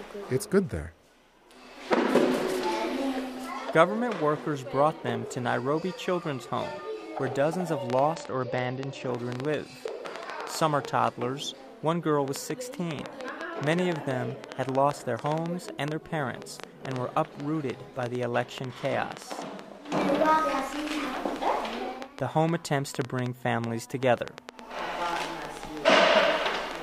It's good there. Government workers brought them to Nairobi Children's Home, where dozens of lost or abandoned children live. Some are toddlers, one girl was 16. Many of them had lost their homes and their parents and were uprooted by the election chaos. The home attempts to bring families together.